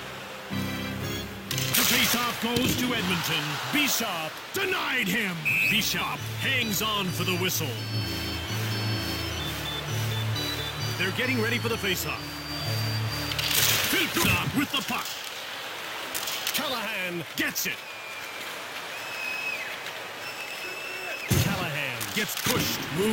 The faceoff goes to Edmonton. Bishop denied him. Bishop hangs on for the whistle. They're getting ready for the faceoff. Filkna with the puck. Callahan gets it. gets pushed, moved